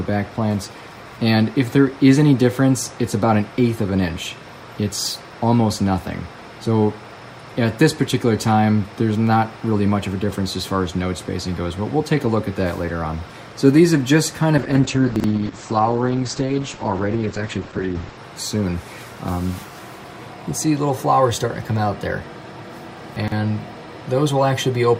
the back plants, and if there is any difference, it's about an eighth of an inch. It's almost nothing. So at this particular time, there's not really much of a difference as far as node spacing goes, but we'll take a look at that later on. So these have just kind of entered the flowering stage already. It's actually pretty soon. Um, you can see little flowers starting to come out there. And those will actually be